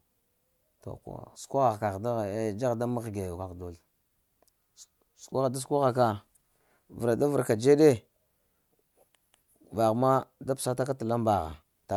to səkwaha kagh dzaha da mahga yo kak dozlo sə kwagha da səkwagha ka vəra-da-vər ka dzeɗe. Vagh ma da pəsa taka t'lambagha tala